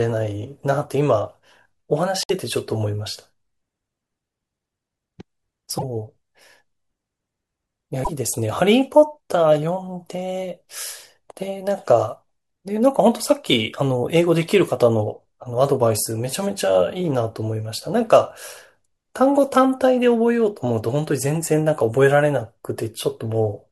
れないなって今、お話ててちょっと思いました。そう。いや、いですね。ハリーポッター読んで、で、なんか、で、なんかほんとさっき、あの、英語できる方の、あの、アドバイス、めちゃめちゃいいなと思いました。なんか、単語単体で覚えようと思うと、本当に全然なんか覚えられなくて、ちょっとも